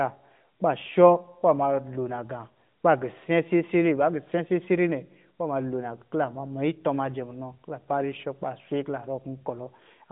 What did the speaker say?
kɔ̄ ba shɔ kɔ̄ ba ma lo nagā ba gisɛ̄ sesere ba gisɛ̄ sesere nɛ, kɔ̄ ba ma lo nagā kɔ̄ la ma nɔ itɔ̄ ma jɛ munɔ la fara